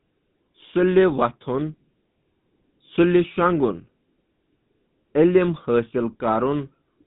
عکاسی سۭتۍ